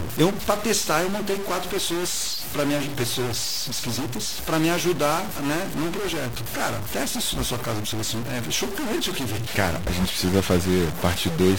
eu, para testar, eu montei quatro pessoas para me pessoas esquisitas para me ajudar, né, num projeto. Cara, testa isso na sua casa para você ver se não... é chocante o que vem. Cara, a gente precisa fazer parte 2,